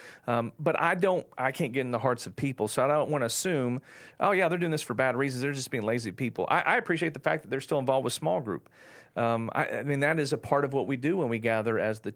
um, but I don't, I can't get in the hearts of people. So I don't want to assume, oh, yeah, they're doing this for bad reasons. They're just being lazy people. I, I appreciate the fact that they're still involved with small group. Um, I, I, mean, that is a part of what we do when we gather as the